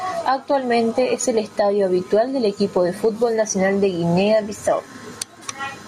Actualmente, es el estadio habitual del equipo de fútbol nacional de Guinea-Bisáu.